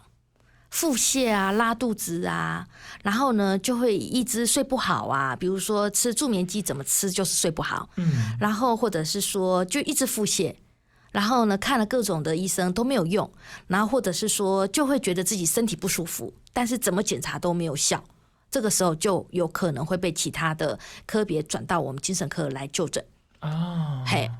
腹泻啊、拉肚子啊，然后呢就会一直睡不好啊，比如说吃助眠剂怎么吃就是睡不好，嗯，然后或者是说就一直腹泻，然后呢看了各种的医生都没有用，然后或者是说就会觉得自己身体不舒服，但是怎么检查都没有效，这个时候就有可能会被其他的科别转到我们精神科来就诊。啊，嘿，